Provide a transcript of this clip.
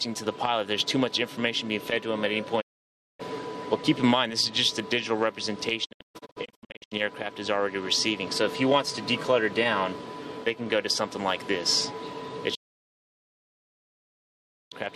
to the pilot, there's too much information being fed to him at any point well, keep in mind, this is just a digital representation of information the aircraft is already receiving. So if he wants to declutter down, they can go to something like this. It's aircraft